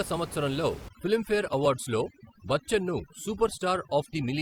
సంవత్సరంలో ఫిల్మ్ఫేర్ అవార్డ్స్లో బచ్చన్ను సూపర్ స్టార్ ఆఫ్ ది